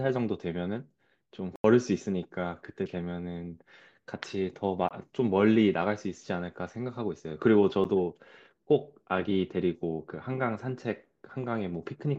달 정도 되면은 좀 걸을 수 있으니까 그때 되면은 같이 더 좀 멀리 나갈 수 있지 않을까 생각하고 있어요. 그리고 저도 꼭 아기 데리고 그 한강 산책, 한강에 뭐 피크닉도